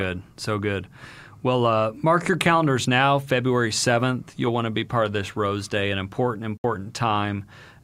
good. So good. Well, uh, mark your calendars now, February 7th. You'll want to be part of this Rose Day, an important, important time.